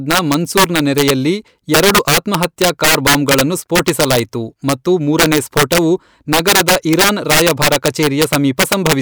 ಮನ್ಸೂರ್ನ ನೆರೆಯಲ್ಲಿ ಎರಡು ಆತ್ಮಹತ್ಯಾ ಕಾರ್ ಬಾಂಬ್ಗಳನ್ನು ಸ್ಫೋಟಿಸಲಾಯಿತು ಮತ್ತು ಮೂರನೇ ಸ್ಫೋಟವು ನಗರದ ಇರಾನ್ ರಾಯಭಾರ ಕಚೇರಿಯ ಸಮೀಪ ಸಂಭವಿಸಿದೆ.